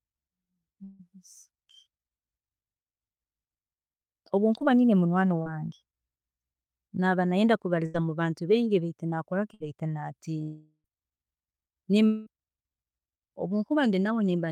nkuba nyine munywaani wange naaba nayenda kubariza mu bantu baingi baitu natiina, obu nkuba ndi nawe nimba